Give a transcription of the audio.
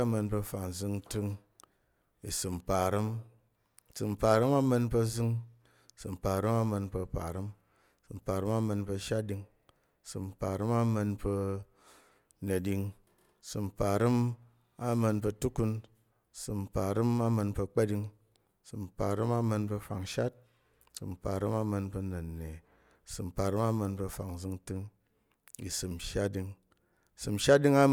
ama̱n pa̱ fangzəngtəng isəm parəm isəm parəm ama̱n pa̱ zəng isəm parəm ama̱n pa̱ parəm isəm parəm ama̱n pa̱ shaɗing isəm parəm ama̱n pa̱ neɗing isəm parəm ama̱n pa̱ tukun isəm parəm ama̱n pa̱ kpa̱ɗing isəm parəm ama̱n pa̱ fangshat isəm parəm ama̱n pa̱ na̱nne isəm parəm ama̱n fangzəngtəng isəm shaɗing isəm shatɗin